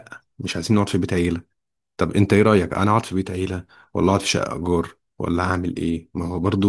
لا مش عايزين نقعد في بيت عيله طب انت ايه رأيك انا اقعد في بيت عيلة ولا اقعد في شقة ايجار ولا هعمل ايه ما هو برضو